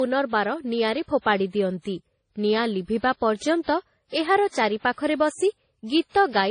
ପୁନର୍ବାର ନିଆଁରେ ଫୋପାଡ଼ି ଦିଅନ୍ତି, ନିଆଁ ଲିଭିବା ପର୍ଯ୍ୟନ୍ତ ଏହାର ଚାରିପାଖରେ ବସି ଗୀତ ଗାଇ